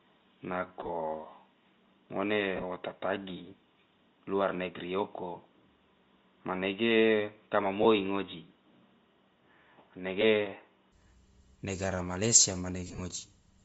Nako ngone wo tatagi luar negeri oko manege kama moi ngoji manege negara malaisya manege ngoji